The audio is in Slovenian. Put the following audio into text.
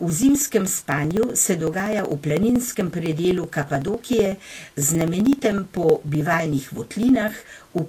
v Zimskem spanju se dogaja v planinskem predelu Kapadokije, znamenitem po bivalnih votlinah,